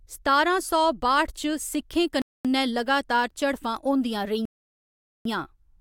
सतारां सौ बाट्ठ च सिखें कन्नै लगातार झड़फां होंदियां रेहियां।